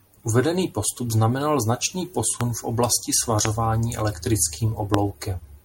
Uvedený postup znamenal značný posun v oblasti svařování elektrickým obloukem.